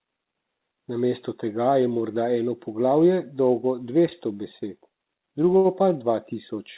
Namesto tega je morda eno poglavje dolgo dvesto besed, drugo pa dva tisoč.